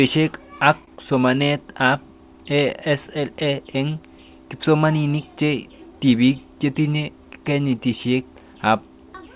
Redioshek ak somanet ab ASAL eng' kipsomanik che tipik chetinye kenyishek 13-15